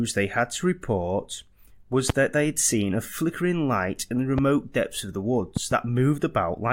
they had to report was that they had seen a flickering light in the remote depths of the woods that moved about like